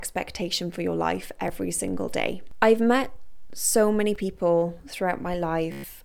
expectation for your life every single day. I've met so many people throughout my life